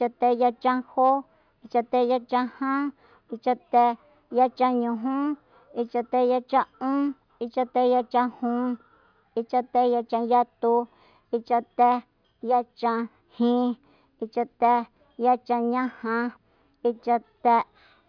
ichateyachanjó ichateyachajan ichateyachanñujú ichateyachan'ún ichateyachajun ichateyachanyatu ichateyachajin ichateyachañaja